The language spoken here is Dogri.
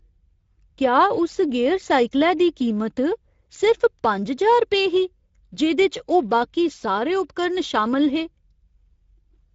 क्या उस गियर साइकलै दी कीमत सिर्फ पंज ज्हार रपेऽ ही जेह्‌दे च ओह् बाकी सारे उपकरण शामल हे?